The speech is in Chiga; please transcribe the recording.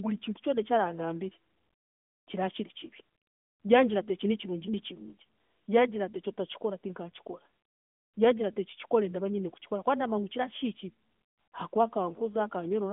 buri kintu kyona ekyarangambire, kira kiri kibi. Yangira ati eki nikirungi, nikirungi, yaagira ati eki otakikora ti nkaakikora, yaagira ati eki kikore ndaba nyine kukikora kuba ndamanya ngu kira kihire ahaakuba aka nkuza, akanyorora